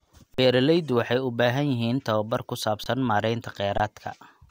Beeraleydu waxay u baahan yihiin tababar ku saabsan maareynta kheyraadka.